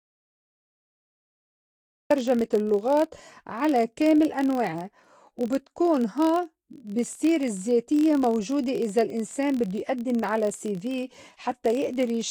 بترجمة اللّغات على كامل أنواعا وبتكون ها بالسّيرة الزّاتيّة موجودة إذا الإنسان بدّو يئدّم علي cv حتّى يئدر